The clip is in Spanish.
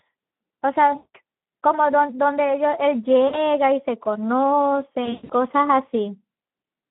O sea, como don- donde ellos, él llega y se conoce y cosas así.